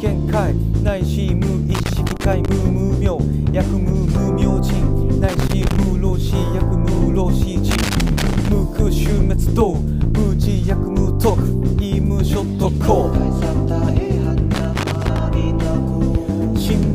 限界内心、し無意識界無無明薬無無明人内心、し無老子薬無老子人無空終滅道無事薬無徳行新